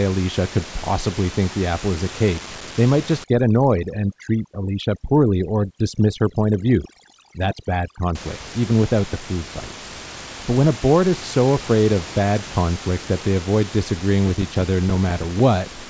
Alicia could possibly think the apple is a cake, they might just get annoyed and treat Alicia poorly or dismiss her point of view. That's bad conflict, even without the food fight. But when a board is so afraid of bad conflict that they avoid disagreeing with each other no matter what,